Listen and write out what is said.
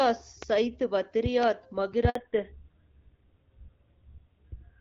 Yoos soiti botirioot makiiraate